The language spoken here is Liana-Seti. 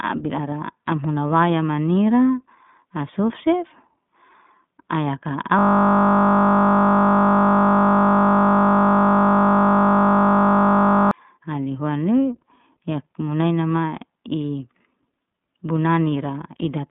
am bil ara, am huna waya manira, asofsef ai ka'au Anin huan nei, yak munnai nama ei bunani ra ida